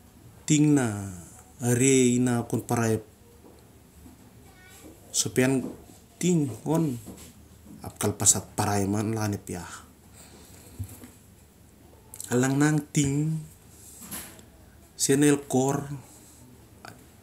ting na inap, al parai ep sosopen ga, ap al parai mah lakan ep iah. Al nangnang ting na sen el kor.